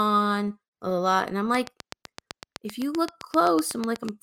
on? A lot. And I'm like, if you look close, I'm like, I'm